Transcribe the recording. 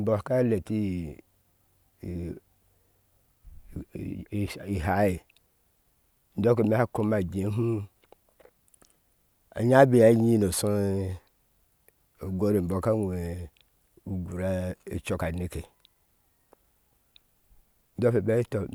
bɔoɔ ka leti ii háá ndɔke me sha kui me ajee hum a nybiye a nyi no shoi ogor embɔ ka anwahi ugar a coka aneke ndɔk ke me ati tɔ